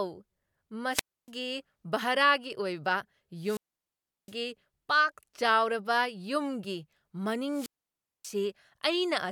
ꯃꯁꯤꯒꯤ ꯚꯔꯥꯒꯤ ꯑꯣꯏꯕ ꯑꯁꯤꯒꯤ ꯄꯥꯛ ꯆꯥꯎꯔꯕ ꯌꯨꯝꯒꯤ ꯃꯅꯤꯡꯒꯤ ꯑꯁꯤ ꯑꯩꯅ